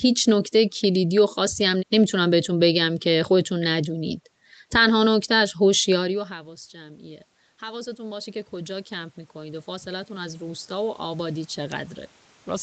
هیچ نکته کلیدی و خاصی هم نمیتونم بهتون بگم که خودتون ندونید تنها نکتهش هوشیاری و حواس جمعیه حواستون باشه که کجا کمپ میکنید و فاصلتون از روستا و آبادی چقدره